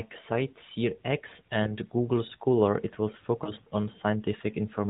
CiteSeerX and Google Scholar, it was focused on scientific